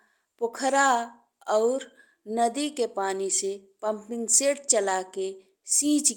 पोखरा और नदी के पानी से, पंपिंग सेट चला के सिंचाई